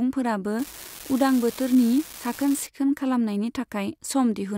सुबुंफोराबो, उदां बोथोरनि साखोन सिखोन खालामनायनि थाखाय सम दिहुनो।